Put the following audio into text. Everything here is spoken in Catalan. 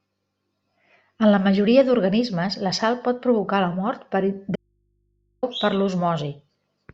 En la majoria d'organismes, la sal pot provocar la mort per per l'osmosi.